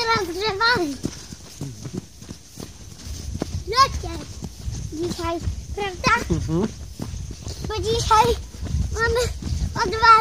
się rozgrzewamy. Lepiej no dzisiaj, prawda? Mhm. Bo dzisiaj mamy odważny